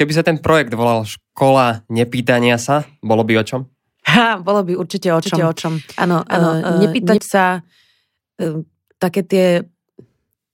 keby sa ten projekt volal Škola nepýtania sa, bolo by o čom? Ha, bolo by určite o čom. Áno, e, nepýtať sa e, také tie